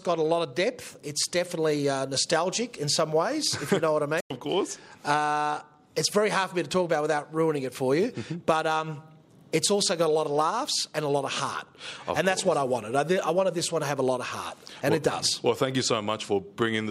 got a lot of depth. It's definitely uh, nostalgic in some ways, if you know what I mean. of course. Uh, it's very hard for me to talk about without ruining it for you. Mm-hmm. But um, it's also got a lot of laughs and a lot of heart. Of and course. that's what I wanted. I, I, wanted this one to have a lot of heart, and well, it does. Well, thank you so much for bringing